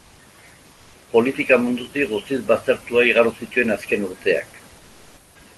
Politika mundutik guztiz baztertua igaro zituen azken urteak.